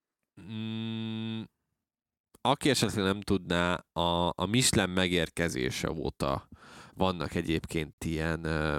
mm, aki esetleg nem tudná, a, a Michelin megérkezése óta vannak egyébként ilyen, ö,